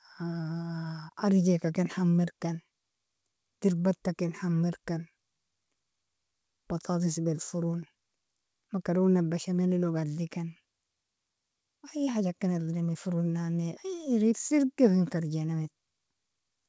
arjeka ken hamerkan, debata ken hamerkan, batais bilforon, makrona bashamililog adlikan, ayhaja ken adlinami foronnani ay erin firgeka ken karjenami.